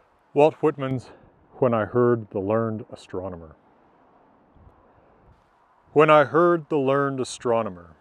Walt Whitman's When I Heard the Learned Astronomer. When I heard the learned astronomer,